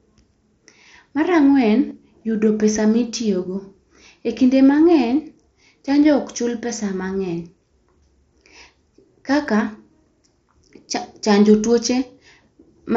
Mar ang'wen, yudo pesa mi itiyo go, e kinde mang'eny chanjo ok chul pesa mang'eny kaka, chanjo twoche